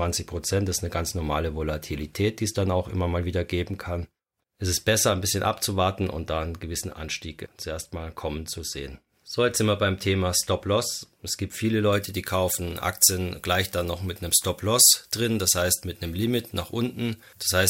20 Prozent. Das ist eine ganz normale Volatilität, die es dann auch immer mal wieder geben kann. Es ist besser, ein bisschen abzuwarten und da einen gewissen Anstieg zuerst mal kommen zu sehen. So, jetzt sind wir beim Thema Stop-Loss. Es gibt viele Leute, die kaufen Aktien gleich dann noch mit einem Stop-Loss drin, das heißt mit einem Limit nach unten. Das heißt,